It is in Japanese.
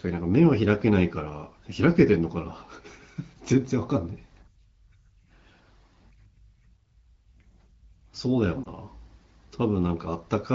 かになんか目は開けないから開けてんのかな 全然わかんないそうだよな多分なんかあった